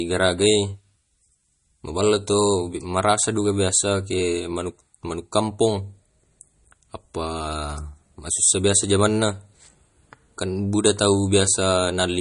diaragai, mubala to marasa duka biasa ke manuk manuk kampong. Apa mase biasa jabanna, kan buda tau biasa na